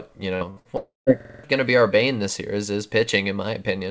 you know. our kind of going to be our bane this year is is pitching, in my opinion.